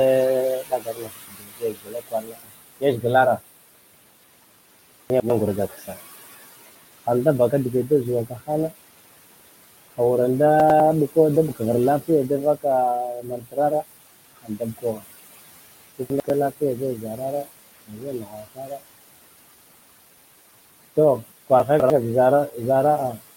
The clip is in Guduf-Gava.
se ɗaganafka dvak leshgla kwarane leshglara miyan ngurga kse khanda baka dge da zuwaka khano kha wumn da mbo da mɓakar tifiya da vaka man thrara khamdaɓgho tsifkan da lafiya zi zarara zi nughusara to kwararghekak zara zara a